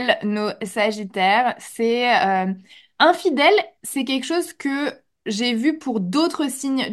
nos Sagittaires. C'est euh, infidèle, c'est quelque chose que j'ai vu pour d'autres signes